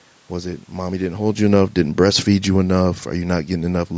Was it mommy didn't hold you enough? Didn't breastfeed you enough? Are you not getting enough